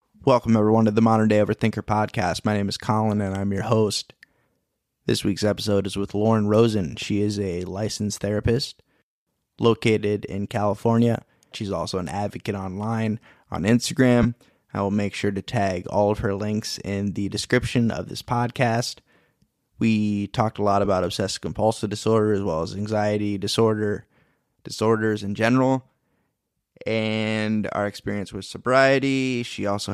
Welcome, everyone, to the Modern Day Overthinker podcast. My name is Colin, and I'm your host. This week's episode is with Lauren Rosen. She is a licensed therapist located in California. She's also an advocate online on Instagram. I will make sure to tag all of her links in the description of this podcast. We talked a lot about obsessive compulsive disorder as well as anxiety disorder, disorders in general and our experience with sobriety. She also